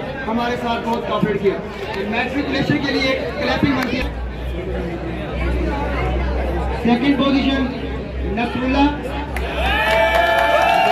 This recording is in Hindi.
में हमारे साथ बहुत कॉपरेट किया मैट्रिकुलेशन तो के लिए क्लैपिंग बनती है सेकेंड पोजिशन नसरुल्ला